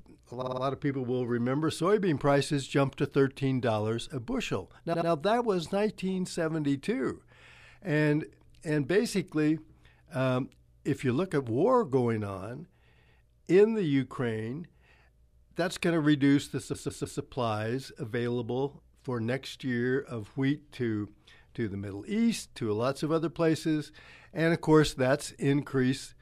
a lot of people will remember, soybean prices jumped to thirteen dollars a bushel. Now that was 1972, and and basically, um, if you look at war going on in the Ukraine, that's going to reduce the supplies available for next year of wheat to to the Middle East, to lots of other places, and of course that's increased